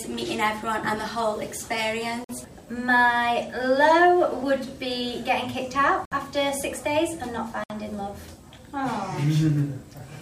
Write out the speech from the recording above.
everyone and the whole experience. My low would be getting kicked out after six days and not finding love.